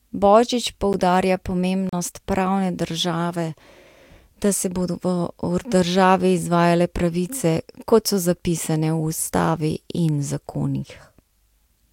Božič poudarja pomembnost pravne države, da se bodo v državi izvajale pravice, kot so zapisane v ustavi in zakonih.